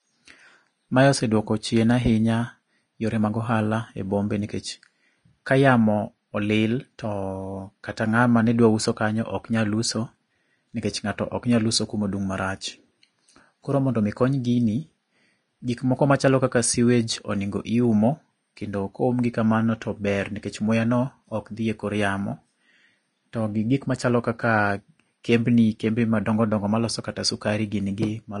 Mae oseduoko chien ahinya yore mag ohala e bombe nikech, ka yamo olil to kata ng'ama nedwa uso kanyo ok nyal uso nikech ng'ato ok nyal uso kumadung' marach. Koro mondo mi kony gini, gik moko machalo kaka sewage, oningo iumo, kendo koumgi kamano tober nikech muya no ok dhi ekor yamo. To gi gik machalo kaka kembni kembe madongodongo maloso kata sukari gini gi.